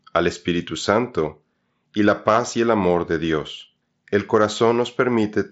al Espíritu Santo y la paz y el amor de Dios. El corazón nos permite